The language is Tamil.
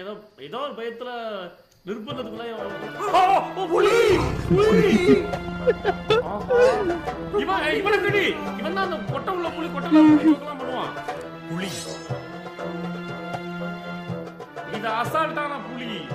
ஏதோ ஏதோ ஒரு பயத்தில் நிர்பந்தத்துக்குள்ளே இவன் இவனுக்கு அடி இவன் தான் அந்த கொட்டை உள்ள புலி கொட்டை பண்ணுவான் புலி இது அசால்ட்டான புலி